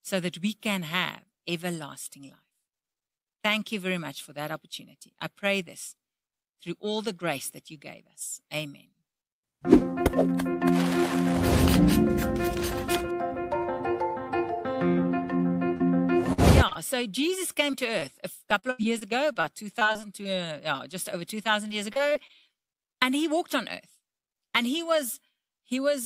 so that we can have everlasting life. Thank you very much for that opportunity. I pray this through all the grace that you gave us. Amen. Yeah, so Jesus came to earth a couple of years ago, about 2000 to, uh, yeah, just over 2000 years ago, and he walked on earth. And he was he was